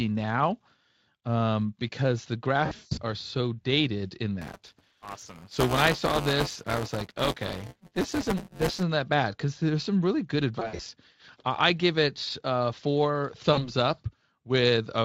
now um, because the graphics are so dated in that. Awesome. So when I saw this, I was like, okay, this isn't this isn't that bad because there's some really good advice. I give it uh, four thumbs up with a,